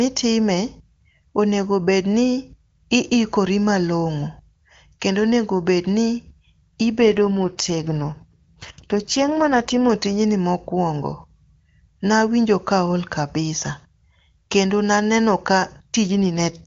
itime, onego bedni ni iikori malong'o kendo onego bedni ibedo motegno. To chieng' mane atimo tijni mokuongo, ne awinjo ka aol kabisa kendo ne aneno ka tijni ne